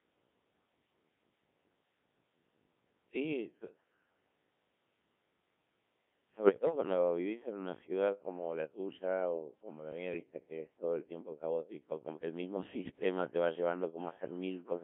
Sí, so- Sobre todo cuando vivís en una ciudad como la tuya o como la mía, viste que es todo el tiempo caótico, como que el mismo sistema te va llevando como a hacer mil cosas